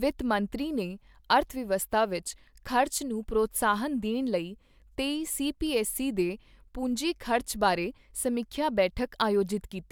ਵਿੱਤ ਮੰਤਰੀ ਨੇ ਅਰਥਵਿਵਸਥਾ ਵਿੱਚ ਖ਼ਰਚ ਨੂੰ ਪ੍ਰੋਤਸਾਹਨ ਦੇਣ ਲਈ ਤੇਈ ਸੀਪੀਐੱਸਈ ਦੇ ਪੂੰਜੀ ਖ਼ਰਚ ਬਾਰੇ ਸਮੀਖਿਆ ਬੈਠਕ ਆਯੋਜਿਤ ਕੀਤੀ